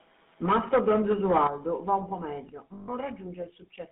Mastro don Gesualdo và un po’ meglio ma non raggiunge il successo